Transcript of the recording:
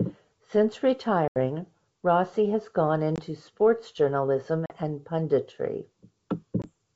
Since retiring, Rossi has gone into sports journalism and punditry.